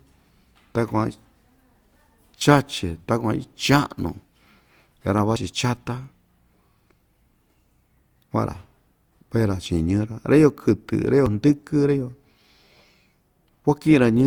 takuan ichachi‑yo takuan ichaꞌnu ra‑vachi chata kuaꞌa‑ra tɨɨ‑ra chiꞌin ñii‑ra ra iyo kɨtɨ ra iyo hndɨkɨ ra iyo kuakiꞌi‑ra ñii